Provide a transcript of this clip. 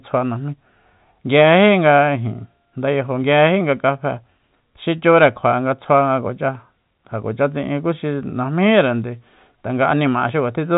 tsjua najmí nguijejí nga ndayajo nguijejí nga kafe xi chure kjua nga ts'jua nga kuacha ja kuacha tsi'in ku xi najmíjírende tanga anima'e kuatjitsú